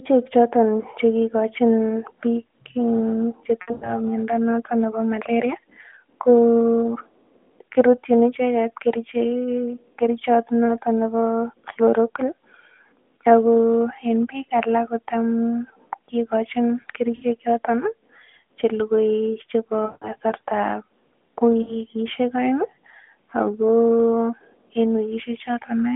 Kerichek choton chekigochin biik chetindo miondo noton nebo malaria ko kirutchin icheget kerichot noton nebo chloroquine ako en biik alak kotam kigochin kerichek choton chelugui chebo kasartab wigisiek oeng ako wigisiek choton oeng